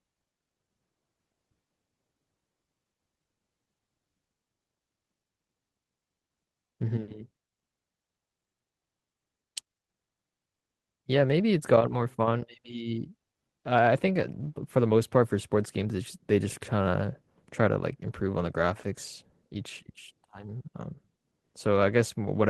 hmm Yeah, maybe it's got more fun. Maybe I I think uh, for the most part for sports games, they just, they just kind of try to like improve on the graphics each each time. Um, so I guess m-